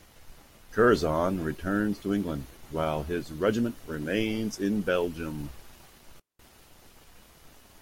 Curzon returns to England while his regiment remains in Belgium.